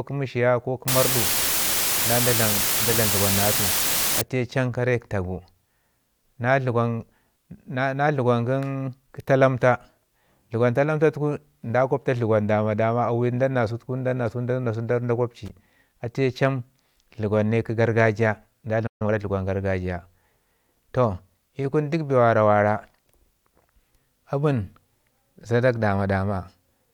kə məshiya ko kə murdu atuye duk kare taa gu. Nu dləgwan talapta, dləgwan talapta tuku nda gwaptu dləgwan dama- dama awai ni na sau da ni na sau nda gwapci atu cham dləgwan ne kə gargajiya da dlama gara dləgwan gargajiya. Toh I kunduk bee wanda wara abən zadak dama- dama,